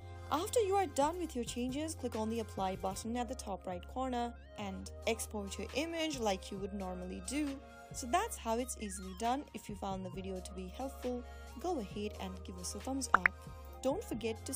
After you are done with your changes, click on the apply button at the top right corner and export your image like you would normally do. So that's how it's easily done. If you found the video to be helpful, go ahead and give us a thumbs up. Don't forget to